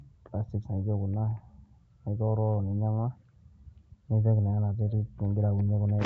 plastics naijo kuna ninyangua, nitoworuworo ninyangua , nipik naa enaterit ningira aunie kuna